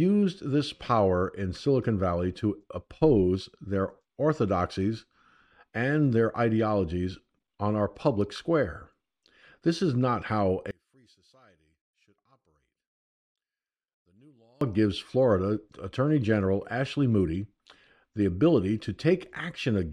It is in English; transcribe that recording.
used this power in Silicon Valley to oppose their orthodoxies and their ideologies on our public square. This is not how a free society should operate. The new law gives Florida Attorney General Ashley Moody the ability to take action